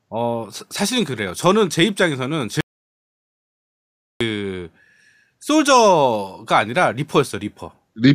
어, 사, 사실은 그래요. 저는 제 입장에서는 제일 그, 솔저가 아니라 리퍼였어, 리퍼. 리퍼,